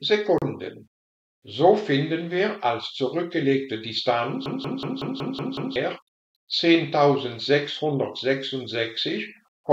Sekunden. So finden wir als zurückgelegte Distanz 10.666,67